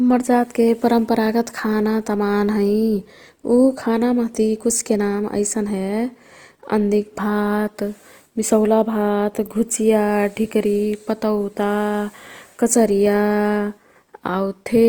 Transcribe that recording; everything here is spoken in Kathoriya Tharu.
हम्मर जातके परम्परागत खाना तमान हैं। ऊ खाना मह्ती कुछके नाम ऐसन् हे। अन्दिक भात, मिसौला भात, घुचिया, ढिकरी, पतौता, कचरिया आऊ